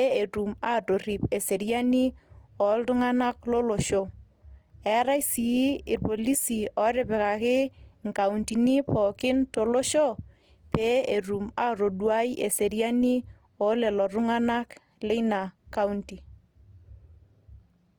etum aatorrip eseriani oo iltung`anak lo losho. Eetae sii irpolisi ootipikaki nkauntini pooki to losho pee etum atoduai eseriani oo lelo tung`anak leina kaunti.